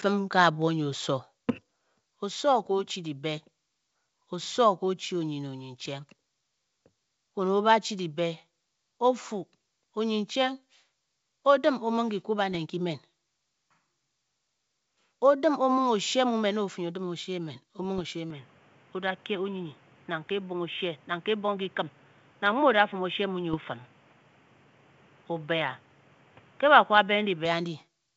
Kyi-fin m ke abwo nyi osowo. Osowo nke o-chi dyibe osowo nke o-chi onyinyi ne onyinchang, ne o-bachi dyibe ofu, onyinchang o-dim o-ming kyiku banet nki men. o-dim o-ming oshe mu men, o fu nyi o dim oshe emen, o ming oshe emen, o da kie onyinyi na ke ebong oshe nang ke ebong kikim nang mu o da fum oshe mu nyi o fim o be a, ke e ba kwu ba beng dyibe andi,